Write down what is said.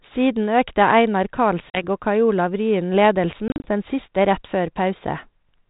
Siden økte Einar Kalsæg og Kai Olav Ryen ledelsen, den siste rett før pause.